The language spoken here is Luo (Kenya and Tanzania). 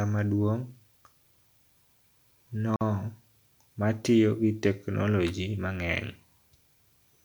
maduong` no ma tiyo gi teknoloji mang`eny